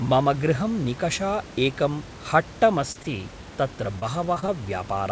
मम गृहं निकषा एकं हट्टमस्ति तत्र बहवः व्यापाराः